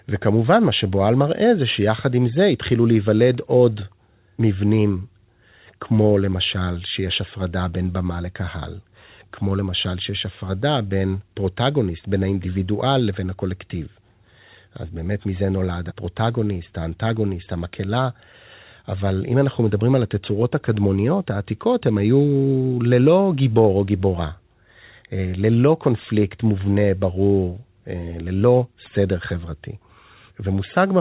וכמובן, מה שבועל מראה זה שיחד עם זה התחילו להיוולד עוד מבנים, כמו למשל שיש הפרדה בין במה לקהל, כמו למשל שיש הפרדה בין פרוטגוניסט, בין האינדיבידואל לבין הקולקטיב. אז באמת מזה נולד הפרוטגוניסט, האנטגוניסט, המקהלה. אבל אם אנחנו מדברים על התצורות הקדמוניות, העתיקות, הן היו ללא גיבור או גיבורה. אה, ללא קונפליקט מובנה, ברור, אה, ללא סדר חברתי. ומושג